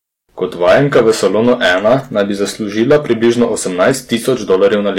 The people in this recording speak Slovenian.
Kot vajenka v salonu Ena naj bi zaslužila približno osemnajst tisoč dolarjev na